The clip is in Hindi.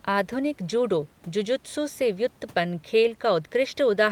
आधुनिक जूडो, जुजुत्सु से व्युत्पन्न खेल का उत्कृष्ट उदाहरण